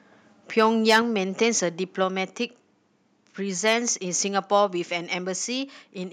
Pyongyang maintains a diplomatic presence in Singapore with an embassy in